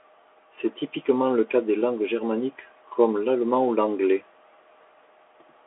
C'est typiquement le cas des langues germaniques comme l'allemand ou l'anglais.